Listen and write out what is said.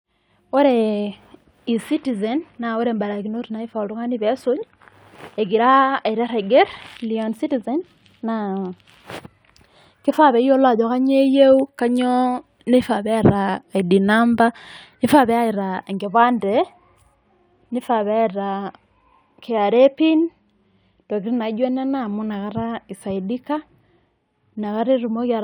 Pre ecitisen, naa ore imbarakinot naagira iltungani asuj egira aiteru aiger le ecitisen, naa keifaa peeyiolo ajo kanyio eyeu, kanyioo neifaa peeta ID number keifaa peeta enkipande, keifaa peeta KRA pin naijo nena amu inakata eisaidika, inakata etumoki